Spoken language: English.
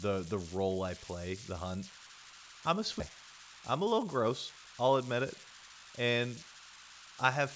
the the role I play, the hunt, I'm a sweet I'm a little gross. I'll admit it. And I have